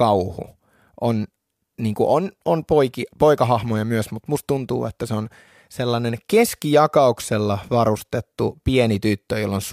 kauhu on niin kuin on, on poiki, poikahahmoja myös, mutta musta tuntuu, että se on sellainen keskijakauksella varustettu pieni tyttö, jolla on